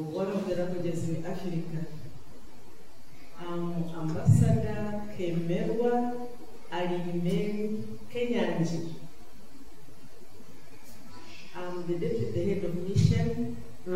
one of the languages in Africa. Um, Ambassador Kemerwa Alimeni Kenyanji. I'm the deputy head of mission